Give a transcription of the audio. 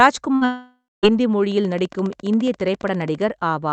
ராஜ்குமார் இந்தி மொழியில் நடிக்கும் இந்திய திரைப்பட நடிகர் ஆவார்.